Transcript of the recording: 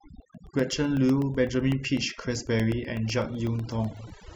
Gretchen Liu Benjamin Peach Keasberry and Jek Yeun Thong